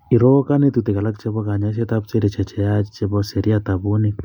Iroo kanetutik alak chebo kanyoiset ab sellishek cheyech chebo seriat ab bwonik